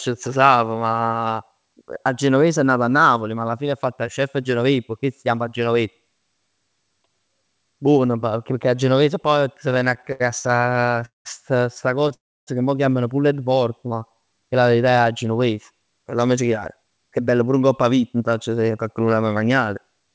s' si sape ma 'a genovese è nata a Napoli, ma alla fine è fatta dò chef Genovese, p' chest si chiama genovese. Buono pecchè 'a genovese poi s' ven' 'a creà sta st- sta cos ca mo chiamman pulled pork, ma chell 'a verità è 'a genoves. Parlammc chiar, che è bell pur ngopp 'a pizz. Nun sacc se coccrun se l'è maj magnat.